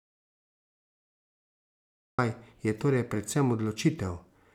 skupaj, je torej predvsem odločitev.